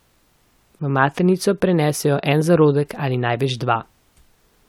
V maternico prenesejo en zarodek ali največ dva.